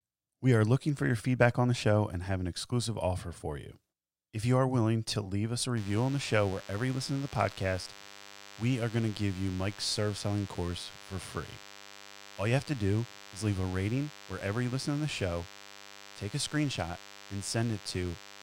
We are looking for your feedback on the show and have an exclusive offer for you. If you are willing to leave us a review on the show wherever you listen to the podcast, we are going to give you Mike's Serve Selling course for free. All you have to do is leave a rating wherever you listen to the show, take a screenshot, and send it to